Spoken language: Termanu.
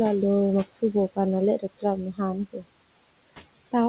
talalu makasufuk karena ledo talalu nahanan seli, tao